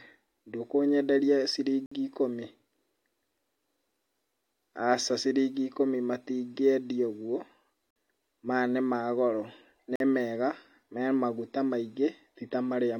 ndũkũnyenderia ciringi ikũmi? Aca ciringi ĩkũmi matingĩendio ũguo, maya nĩ ma goro, nĩ mega, me maguta maingĩ ti ta marĩa